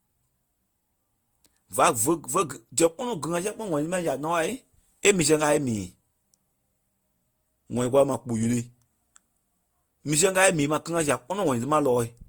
Va ve- ve- zɛ̀ŋ kpɔnɔ kili-ŋa sia kpɔ- ŋɔni ti ma ya nɔ ɓa e mii sɛŋ káa e mii. ŋɔni kwa ma kpuɣyíri. Mii sɛŋ káa í mii maa kili-ŋa sia kpɔnɔ ŋɔni ti ma lɔɔ̂i.